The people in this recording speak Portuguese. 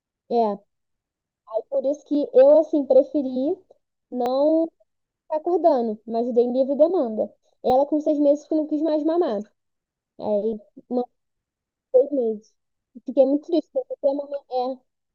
É, aí por isso que eu, assim, preferi não ficar acordando, mas dei livre demanda. Ela com seis meses que não quis mais mamar. Aí seis meses. Fiquei muito triste. porque eu Queria ter amamen- é,